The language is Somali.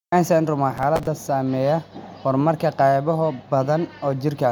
Fryns syndrome waa xaalad saameeya horumarka qaybo badan oo jirka